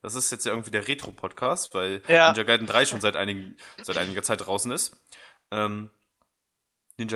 Das ist jetzt ja irgendwie der Retro-Podcast, weil ja. Ninja Gaiden 3 schon seit, einigen, seit einiger Zeit draußen ist. Ähm, Ninja